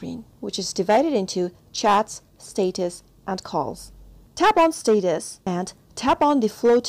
screen, which is divided into chats, status, and calls. Tap on status and tap on the floating